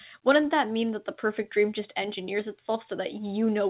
wouldn't that mean that the perfect dream just engineers itself so that you know